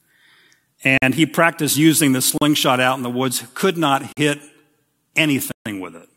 And he practiced using the slingshot out in the woods, could not hit anything with